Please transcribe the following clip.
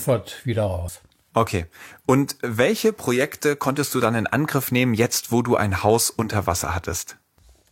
sofort wieder raus. Okay. Und welche Projekte konntest du dann in Angriff nehmen, jetzt wo du ein Haus unter Wasser hattest?